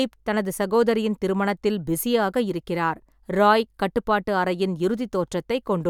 தனது சகோதரியின் திருமணத்தில் பிஸியாக இருக்கிறார், ராய் கட்டுப்பாட்டு அறையின் இறுதி தோற்றத்தைக்